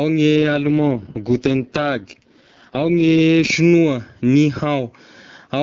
ao ny allemand guten tag, ao gne sinoa ni hâo, ao